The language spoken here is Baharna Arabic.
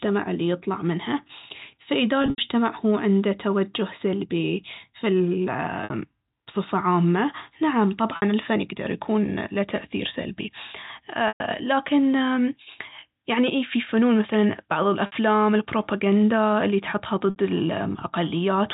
اللي يطلع منها. فإذا المجتمع هو عنده توجه سلبي في أمم بصفة عامة، نعم الفن يقدر يكون له تأثير سلبي. أ- لكن أمم يعني إي في فنون مثلاً بعض الأفلام البروباغاندا اللي تحطها ضد الأقليات